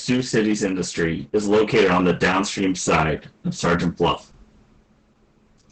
Sioux City's industry is located on the downstream side of Sergeant Bluff.